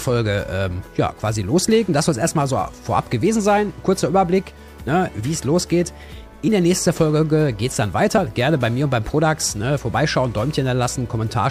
Folge ähm, ja, quasi loslegen. Das soll es erstmal so vorab gewesen sein. Kurzer Überblick, ne, wie es losgeht. In der nächsten Folge geht es dann weiter. Gerne bei mir und beim Prodax. Ne? Vorbeischauen, Däumchen erlassen, Kommentar